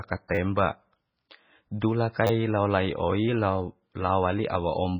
aka temba dula kai lao lai oi lao lao wali awa